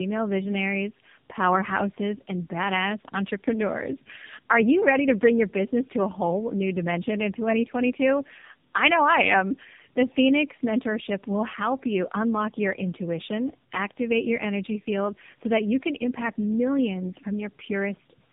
female visionaries, powerhouses, and badass entrepreneurs. Are you ready to bring your business to a whole new dimension in 2022? I know I am. The Phoenix Mentorship will help you unlock your intuition activate your energy field so that you can impact millions from your purest